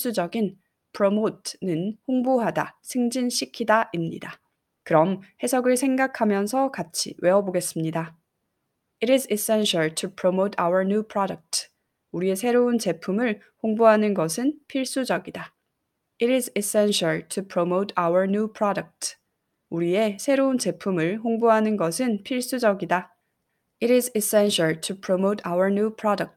필수적인 promote는 홍보하다, 승진시키다입니다. 그럼 해석을 생각하면서 같이 외워보겠습니다. It is essential to promote our new product. 우리의 새로운 제품을 홍보하는 것은 필수적이다. It is essential to promote our new product. 우리의 새로운 제품을 홍보하는 것은 필수적이다. It is essential to promote our new product.